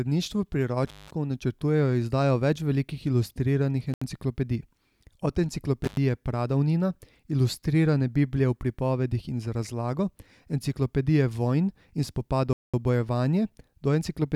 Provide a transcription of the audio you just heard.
uredništvu priročnikov načrtujejo izdajo več velikih ilustriranih enciklopedij, od enciklopedije Pradavnina, ilustrirane Biblije v pripovedih in z razlago, enciklopedije vojn in spopadov Bojevanje do enciklopedije